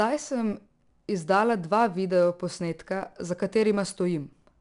Zdaj sem izdala dva videoposnetka, za katerima stojim.